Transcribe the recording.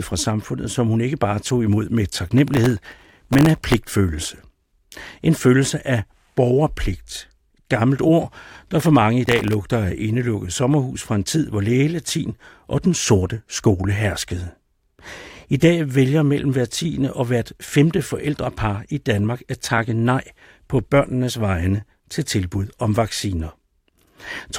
fra samfundet, som hun ikke bare tog imod med taknemmelighed, men af pligtfølelse. En følelse af borgerpligt. Gammelt ord, der for mange i dag lugter af indelukket sommerhus fra en tid, hvor lægelatin og den sorte skole herskede. I dag vælger mellem hver tiende og hvert femte forældrepar i Danmark at takke nej på børnenes vegne – til tilbud om vacciner.